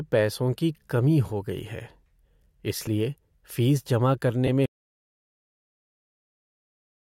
पैसों की कमी हो गई है, इसलिए फ़ीस जमा करने में